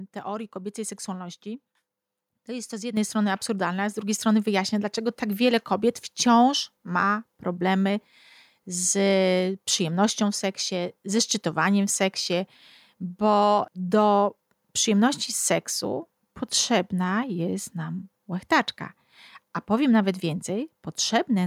teorii kobiecej seksualności, to jest to z jednej strony absurdalne, a z drugiej strony wyjaśnia, dlaczego tak wiele kobiet wciąż ma problemy z przyjemnością w seksie, ze szczytowaniem w seksie, bo do przyjemności z seksu potrzebna jest nam łechtaczka. A powiem nawet więcej, potrzebne